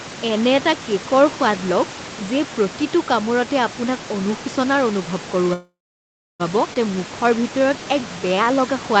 এনে এটা কে'কৰ সোৱাদ লওক যিয়ে প্ৰতিটো কামোৰতে আপোনাক অনুশোচনাৰ অনুভৱ কৰোৱাব, লগতে মুখৰ ভিতৰত এক বেয়ালগা